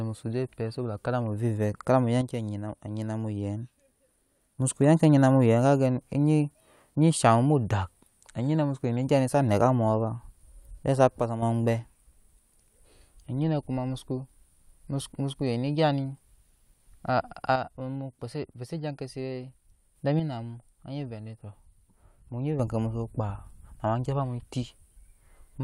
mu sobo je epet soboda muno je evep kada muyaa enke nyi nama yen musoko ya enke nyi namu yen ka gen eni shaŋ mu dak anyinɛ mu doko yen egyani saneka mumaa bama se sa kpaa sam amgbɛ enyinɛ kuma. musuku yen egya ni na mu keke egya ki sese dami na mu avɛɛ dee tɔ nyi ovɛɛ ke musoo kpaa beri ema gyepam eti